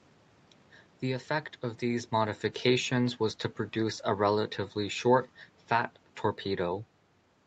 The effect of these modifications was to produce a relatively short, "fat" torpedo.